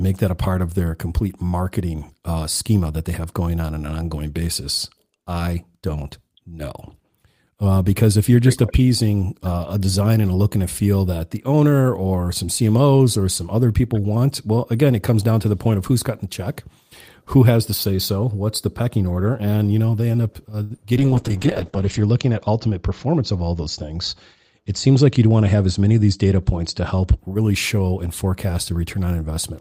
make that a part of their complete marketing uh, schema that they have going on on an ongoing basis? I don't know. Uh, because if you're just appeasing uh, a design and a look and a feel that the owner or some CMOs or some other people want, well, again, it comes down to the point of who's got the check, who has the say so, what's the pecking order, and you know they end up uh, getting what they get. But if you're looking at ultimate performance of all those things, it seems like you'd want to have as many of these data points to help really show and forecast a return on investment